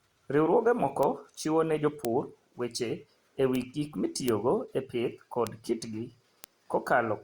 Riwruoge moko chiwo ne jopur weche e wi gik mitiyogo e pidho kod kitgi kokalo